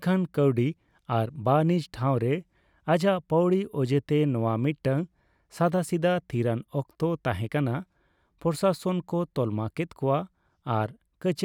ᱢᱮᱱᱠᱷᱟᱱ ᱠᱟᱹᱣᱰᱤ ᱟᱨ ᱵᱟ.ᱱᱤᱡᱽ ᱴᱷᱟᱣᱨᱮ ᱟᱡᱟᱜ ᱯᱟᱣᱲᱤ ᱚᱡᱮᱛᱮ, ᱱᱚᱣᱟ ᱢᱤᱫᱴᱟᱝ ᱥᱟᱫᱟᱥᱤᱫᱟᱹ ᱛᱷᱤᱨᱟᱱ ᱚᱠᱛᱚ ᱛᱟᱦᱮᱸ ᱠᱟᱱᱟ; ᱯᱨᱚᱥᱟᱥᱚᱱ ᱠᱚ ᱛᱟᱞᱢᱟ ᱠᱮᱫ ᱠᱚᱣᱟ ᱟᱨ ᱠᱟᱹᱪᱷᱟᱨᱤ